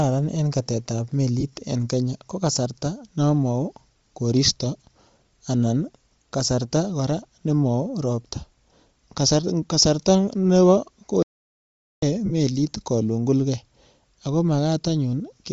kararan en ketetab melit en Kenya ko kasarta nomao koristo anan kasarta kora nemao ropts. Kasarta nebo melit kolungulge ago magat anyun